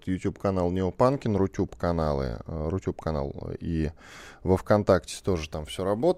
YouTube-канал Неопанкин, Рутюб-каналы, э, Рутюб-канал и во Вконтакте тоже там все работает.